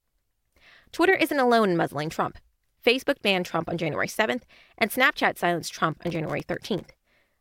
Twitter isn't alone in muzzling Trump. Facebook banned Trump on January 7th, and Snapchat silenced Trump on January 13th.